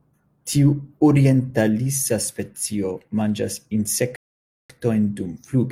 Tiu orientalisa specio manĝas insektojn dumfluge.